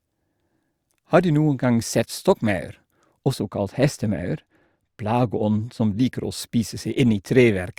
Har du noen gang sett stokkmaur, også kalt hestemaur, plageånden som liker å spise seg inn i treverket?